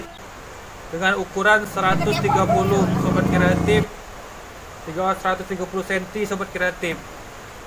dengan ukuran 130 sobat kreatif 130 cm sobat kreatif